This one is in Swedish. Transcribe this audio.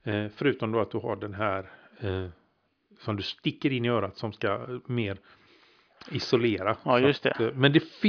Eh, förutom då att du har den här eh, som du sticker in i örat som ska mer isolera. Ja, just det. Att, eh, men det